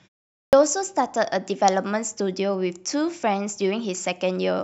he also start a development studio with two friends during his second year